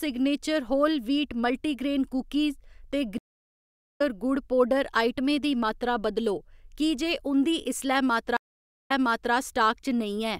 signature whole wheat multigrain cookies ते शक्कर, गुड़ पौडर आइटमें दी मात्तरा बदलो की जे उं'दी इसलै मात्तरा स्टाक च नेईं ऐ